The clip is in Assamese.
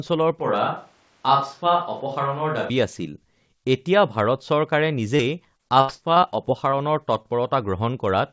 পূৰ্বাঞ্চলৰ পৰা আফস্পা অপসাৰণৰ দাবী আছিল, এতিয়া ভাৰত চৰকাৰে নিজেই আফস্পা অপসাৰণৰ তৎপৰতা গ্ৰহণ কৰাত